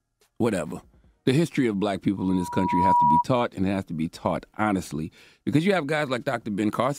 whatever. The history of black people in this country has to be taught, and it has to be taught honestly. Because you have guys like Dr. Ben Carson